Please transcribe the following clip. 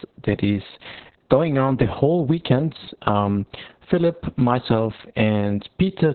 that is going on the whole weekend. Um, Philipp, myself, and Peter,